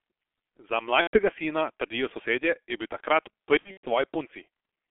Za mlajšega sina, trdijo sosedje, je bil takrat pri svoji punci.